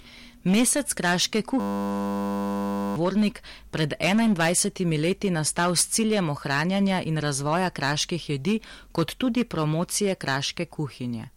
Mesec kraške sogovornik, pred enaindvajsetimi leti nastal s ciljem ohranjanja in razvoja kraških jedi kot tudi promocije kraške kuhinje.